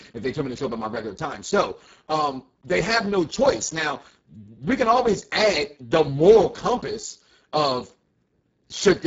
if they told me to show up at my regular time. So um, they have no choice. Now we can always add the moral compass of should